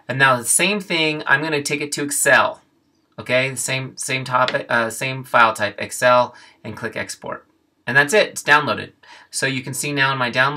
And now the same thing, I'm going to take it to Excel. Okay, the same, same, topic, uh, same file type, Excel, and click export. And that's it, it's downloaded. So you can see now in my